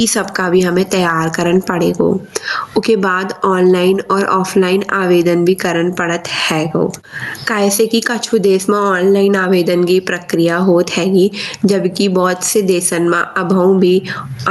सबका भी हमें तैयार करन पडैगो। उके बाद ऑनलाइन और ऑफलाइन आवेदन भी करन पडत हेगो। कई से कि कछु देशों में ऑनलाइन आवेदन की प्रक्रिया होत हेगी। जबकि बहुत से देशों मा अभौ भी